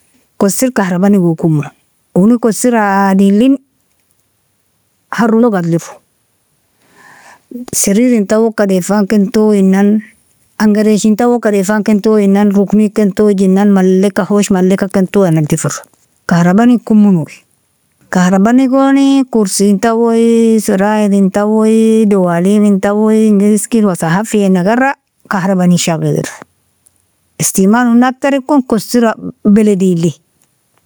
Kosir kahrabanig kummuoni, onie kosir aadilin harrolog adlero seririntawoka defan ken toyinnan angarejintawoka defan ken toyinnan rukni ken toyinnan malieka hosh malieka ken toyinnan nadifro kahrabanig kumuonoi kahrabanigoni kursiintawoi sirairintawoi dawalebintawoi ingriskir wasakhafi en agarra kahrabani shagilro, istimal oni akattare ikon kosira beledili.